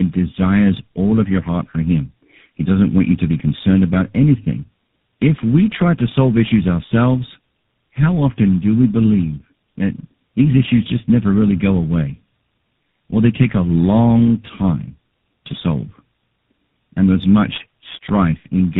and desires all of your heart for Him. He doesn't want you to be concerned about anything. If we try to solve issues ourselves, how often do we believe that these issues just never really go away? Or they take a long time to solve. And there's much strife in